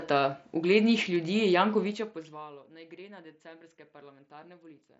uglednih ljudi je Jankovića pozvalo, naj gre na decembrske parlamentarne volitve.